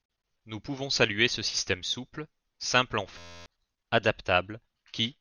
Nous pouvons saluer ce système souple, simple enfin, adaptable, qui,